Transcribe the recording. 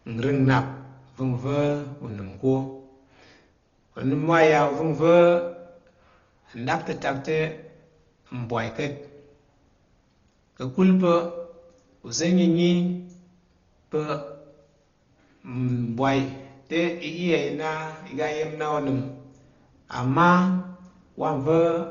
nrəng nnap nvəngva̱ unəm ka̱ uməm wa ya uvrngva̱ ndak tatala te mbwai ka̱t kakul pa̱ uza̱ nyiyi pa̱ ubwai te li ya n aga iya̱m na onəm ama wa va̱